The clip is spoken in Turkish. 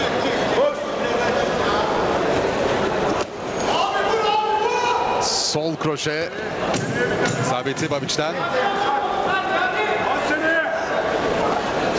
Sol kroşe isabeti Babic'den.